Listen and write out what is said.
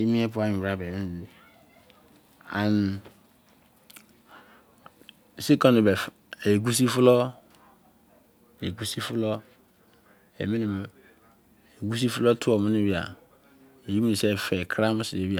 mien pamor brade an, egu. su, fu. lo. egusu- fhlo me. ne. mu egusu fulo tu wo. mene ba. ye bo se fei kerenm.